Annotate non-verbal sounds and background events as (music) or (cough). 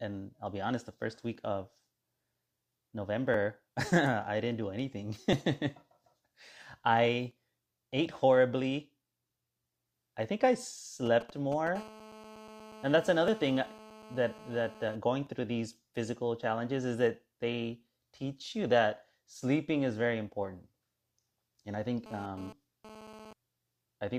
and I'll be honest, the first week of November (laughs) I didn't do anything. (laughs) I ate horribly. I think I slept more. And that's another thing that that uh, going through these physical challenges is that they teach you that sleeping is very important. And I think um, I think